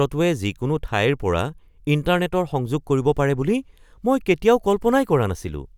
যন্ত্ৰটোৱে যিকোনো ঠাইৰ পৰা ইণ্টাৰনেটৰ সংযোগ কৰিব পাৰে বুলি মই কেতিয়াও কল্পনাই কৰা নাছিলো।